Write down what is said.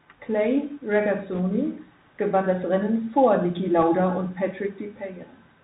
Clay Regazzoni gewann das Rennen vor Niki Lauda und Patrick Depailler.